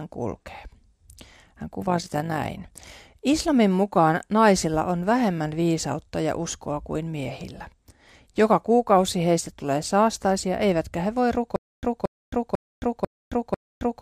kulkee. Hän kuvaa sitä näin. Islamin mukaan naisilla on vähemmän viisautta ja uskoa kuin miehillä. Joka kuukausi heistä tulee saastaisia, eivätkä he voi rukoilla